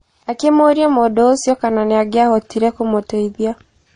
Akĩmũrĩa mũndũ ũcio kana nĩangiahotire kũmũteithia.